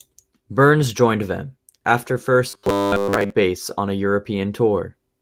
Burns joined them, after first playing upright bass on a European tour.